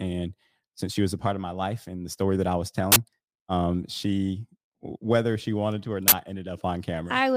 and since she was a part of my life and the story that I was telling, um, she whether she wanted to or not ended up on camera i